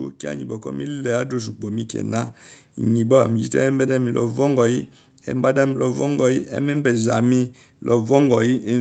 iye gba ba megite eme me luvongou hi ememba adenye lovongohi enzu